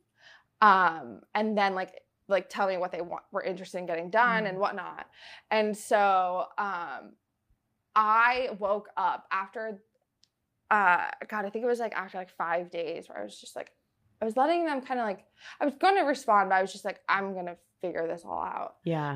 um, and then like like tell me what they want were interested in getting done mm. and whatnot. And so um, I woke up after uh, God, I think it was like after like five days where I was just like I was letting them kind of like I was gonna respond, but I was just like, I'm gonna figure this all out. Yeah.